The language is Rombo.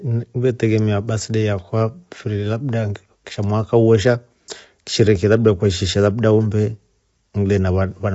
Ngivetegemia besidei yakwa mfiri labda sha mwaka wo weshangisherekee labda kwaishinsha labda umbe nile na vana